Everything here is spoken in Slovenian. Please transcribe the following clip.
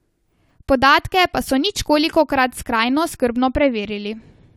Podatke pa so ničkolikokrat skrajno skrbno preverili.